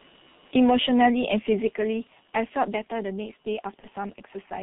emotionally and physically I felt better the next day after some exercise